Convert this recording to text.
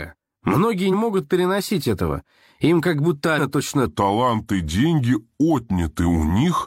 Многие могут переносить этого. Им как будто точно талант и деньги отняты у них,